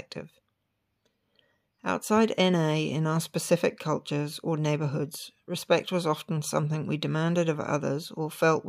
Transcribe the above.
Outside NA in our specific cultures or neighbourhoods, respect was often something we demanded of others or felt